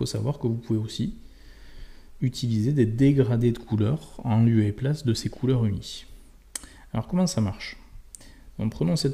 savoir que vous pouvez aussi utiliser des dégradés de couleurs en lieu et place de ces couleurs unies. Alors comment ça marche prenons cette